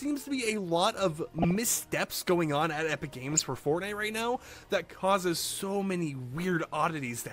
seems to be a lot of missteps going on at Epic Games for Fortnite right now that causes so many weird oddities to